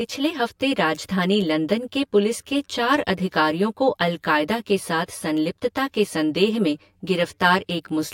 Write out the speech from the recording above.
पिछले हफ्ते राजधानी लंदन के पुलिस के चार अधिकारियों को अल कायदा के साथ संलिप्तता के संदेह में गिरफ्तार एक मुस्लिम